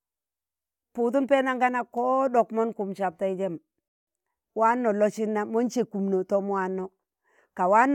puudun pendanyi ka na kọ ɗok mon kumug saptaijem, waanno losin na, mon se̱e kumno tom wanno, ka wanno